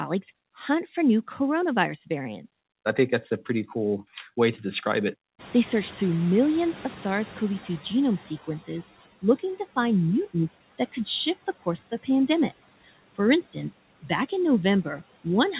colleagues hunt for new coronavirus variants. I think that's a pretty cool way to describe it. They searched through millions of SARS CoV 2 genome sequences looking to find mutants that could shift the course of the pandemic. For instance, back in November, one